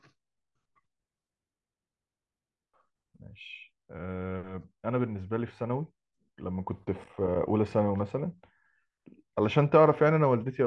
ماشي أه انا بالنسبة لي في ثانوي لما كنت في آه، اولى ثانوي مثلا علشان تعرف يعني انا والدتي